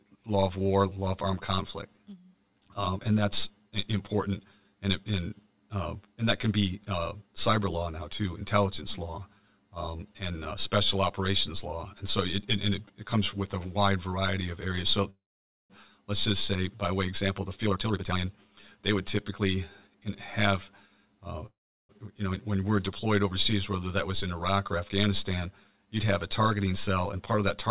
law of war, law of armed conflict, mm-hmm. um, and that's important and it, and uh, and that can be uh, cyber law now too, intelligence law, um, and uh, special operations law, and so it, it and it, it, comes with a wide variety of areas. So let's just say, by way example, the Field Artillery Battalion, they would typically have, uh, you know, when we're deployed overseas, whether that was in Iraq or Afghanistan, you'd have a targeting cell, and part of that